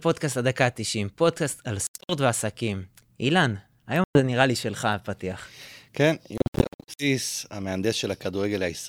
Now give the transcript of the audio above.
לפודקאסט הדקה ה-90, פודקאסט על ספורט ועסקים. אילן, היום נראה לי שלך הפתיח. כן, יוסי אבוקסיס, המהנדס של הכדורגל